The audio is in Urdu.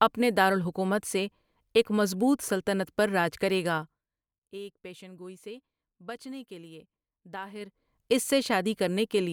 اپنے دار الحکومت سے ایک مضبوط سلطنت پر راج کرے گا ایک پیشن گوئی سے بچنے کے لیے، داہر اس سے شادی کرنے کے